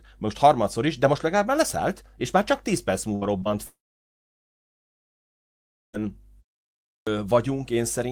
most harmadszor is, de most legalább már leszállt, és már csak 10 perc múlva robbant fel ö, vagyunk, én